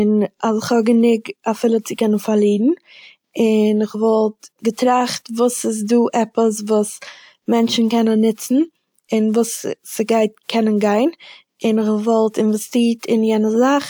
אז איך האב גענוג אפילו צו קענען פארלירן, און איך וואלט געטראכט וואס ס'איז דא עפעס וואס מענטשן קענען נוצן און וואס ס'גייט קענען גיין, און איך וואלט אינוועסטירט אין יענע זאך,